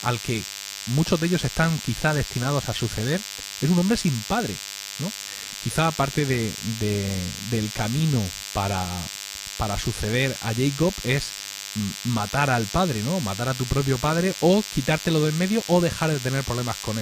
al que muchos de ellos están quizá destinados a suceder, es un hombre sin padre, ¿no? Quizá parte del camino para suceder a Jacob es matar al padre, ¿no? Matar a tu propio padre o quitártelo de en medio o dejar de tener problemas con